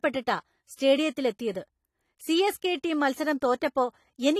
കഷ്ടപെട്ടിട്ടാ സ്റ്റേഡിയത്തിൽ എത്തിയത്, CSK. Team മത്സരം തോറ്റപ്പോ